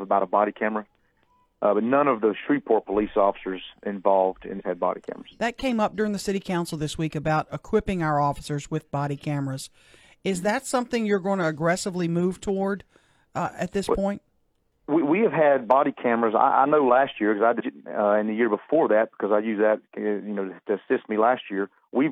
about a body camera. Uh, but none of the Shreveport police officers involved in had body cameras. That came up during the city council this week about equipping our officers with body cameras. Is that something you're going to aggressively move toward uh, at this point? we, we have had body cameras. I, I know last year because I budget, uh, and the year before that because I used that uh, you know to assist me last year. We've